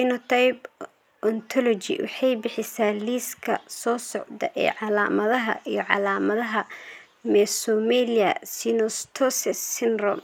Phenotype Ontology waxay bixisaa liiska soo socda ee calaamadaha iyo calaamadaha Mesomelia synostoses syndrome.